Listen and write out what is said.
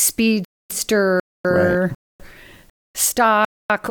speedster. Right. Stock